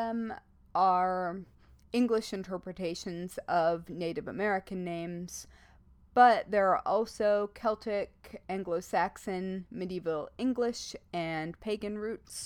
them are English interpretations of Native American names, but there are also Celtic, Anglo Saxon, Medieval English, and pagan roots.